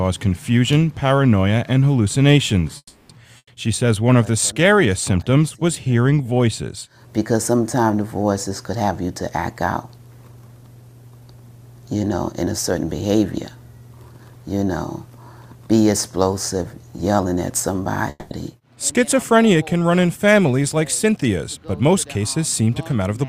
cause confusion, paranoia, and hallucinations. She says one of the scariest symptoms was hearing voices. Because sometimes the voices could have you to act out, you know, in a certain behavior, you know, be explosive, yelling at somebody. Schizophrenia can run in families like Cynthia's, but most cases seem to come out of the